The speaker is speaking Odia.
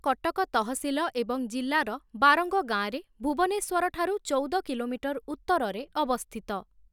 କଟକ ତହସିଲ ଏବଂ ଜିଲ୍ଲାର ବାରଙ୍ଗ ଗାଁରେ ଭୁବନେଶ୍ୱରଠାରୁ ଚଉଦ କିଲୋମିଟର ଉତ୍ତରରେ ଅବସ୍ଥିତ ।